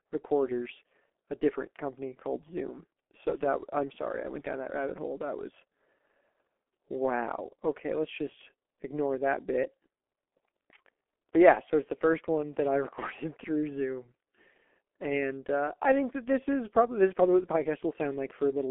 recorders, a different company called Zoom. So that I'm sorry I went down that rabbit hole. That was Wow. Okay, let's just ignore that bit. But yeah, so it's the first one that I recorded through Zoom. And uh, I think that this is probably this is probably what the podcast will sound like for a little